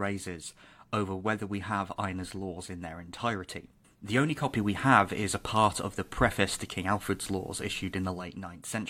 raises over whether we have Ine's laws in their entirety. The only copy we have is a part of the preface to King Alfred's laws issued in the late 9th